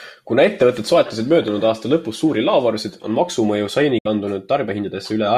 Kuna ettevõtted soetasid möödunud aasta lõpus suuri laovarusid, on maksumõju seni kandunud tarbijahindadesse üle